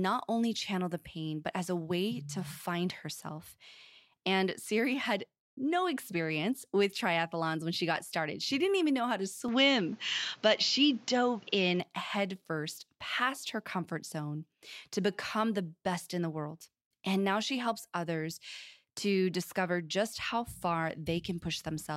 not only channel the pain, but as a way to find herself. And Siri had no experience with triathlons when she got started. She didn't even know how to swim, but she dove in headfirst past her comfort zone to become the best in the world. And now she helps others to discover just how far they can push themselves